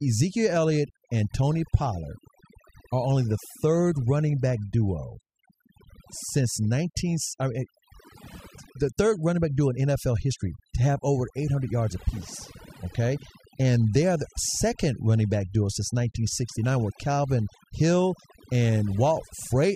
Ezekiel Elliott and Tony Pollard are only the third running back duo since 19 I mean, the third running back duo in NFL history to have over 800 yards apiece, okay? And they are the second running back duo since 1969 with Calvin Hill and Walt Frey,